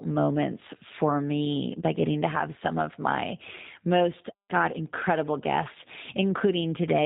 moments for me by getting to have some of my most God, incredible guests, including today